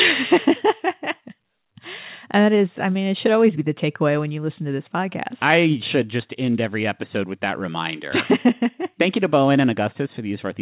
And that is, I mean, it should always be the takeaway when you listen to this podcast. I should just end every episode with that reminder. Thank you to Bo En and Augustus for the use of our theme